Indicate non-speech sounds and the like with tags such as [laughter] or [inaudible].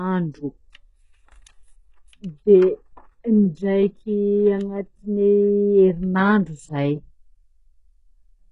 andro, [noise] de ndraiky agnatin'ny herinandro zay,